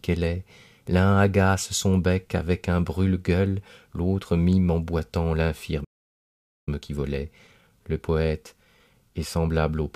et laid, l'un agace son bec avec un brûle-gueule, l'autre mime en boitant l'infirme qui volait. Le poète est semblable au